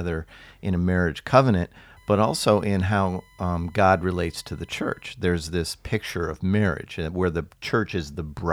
together in a marriage covenant, but also in how um, God relates to the church. There's this picture of marriage uh, where the church is the bride